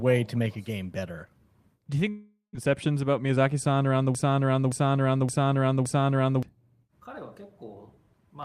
way to make a game better do you think misconceptions about Miyazaki-san around the